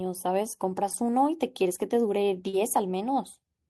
¿sabes? Compras uno y te quieres que te dure diez al menos.